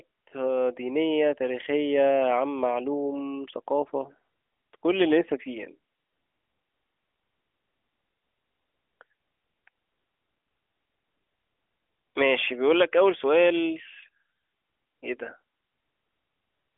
آه، دينية تاريخية عن معلوم ثقافة كل اللي نفسك فيه يعني ماشي بيقول لك اول سؤال ايه ده